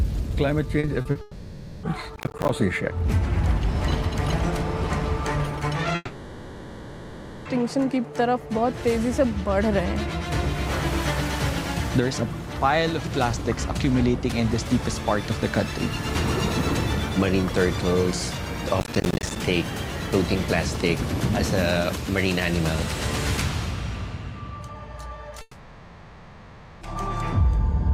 climate change affecting elephants across Asia. Extinction की तरफ बहुत तेजी से बढ़ रहे हैं There is a pile of plastics accumulating in this deepest part of the country. Marine turtles often mistake floating plastic as a marine animal.